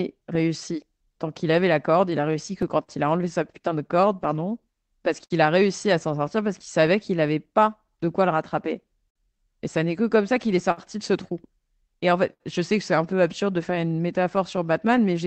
réussi tant qu'il avait la corde, il a réussi que quand il a enlevé sa putain de corde, pardon, parce qu'il a réussi à s'en sortir parce qu'il savait qu'il avait pas de quoi le rattraper. Et ça n'est que comme ça qu'il est sorti de ce trou. Et en fait, je sais que c'est un peu absurde de faire une métaphore sur Batman, mais j'ai